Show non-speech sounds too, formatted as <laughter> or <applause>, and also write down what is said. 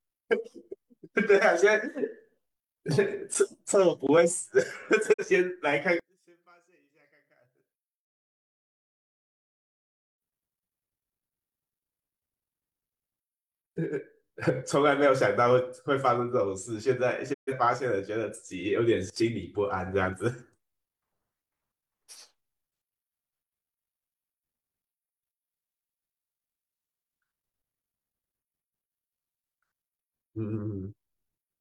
<laughs> 对啊，先 <laughs> 趁趁我 <laughs> 不会死 <laughs> 这先来看，先发现一下看看。<laughs> 从来没有想到会会发生这种事，现在现发现了，觉得自己有点心里不安这样子。<laughs> 嗯嗯嗯